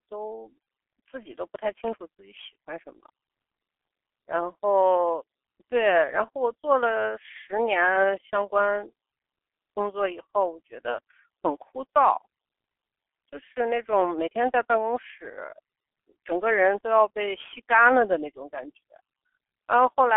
都自己都不太清楚自己喜欢什么，然后对，然后我做了十年相关工作以后，我觉得很枯燥，就是那种每天在办公室，整个人都要被吸干了的那种感觉。然后后